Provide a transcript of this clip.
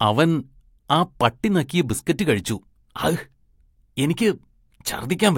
അവന്‍ ആ പട്ടി നക്കിയ ബിസ്‌കറ്റ് കഴിച്ചു, അഹ്, എനിക്ക് ഛര്‍ദ്ദിക്കാന്‍